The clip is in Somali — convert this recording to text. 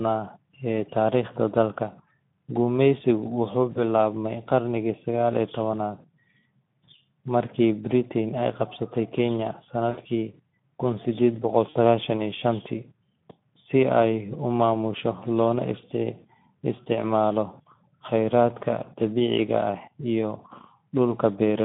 ee taariikhda dalka. Gumaysigu wuxuu bilaabmay qarnigii 19aad, markii Britain ay qabsatay Kenya sanadkii Kun sddeed boqol sagashan iyo shantii, si ay u maamusho loona isticmaalo kheyraadka dabiiciga ah iyo dhulka